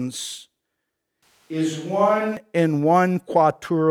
is 1 in 1